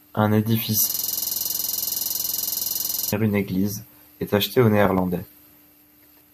Un édifice une église, est acheté aux Néerlandais.